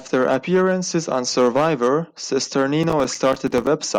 After appearances on "Survivor", Cesternino started a website,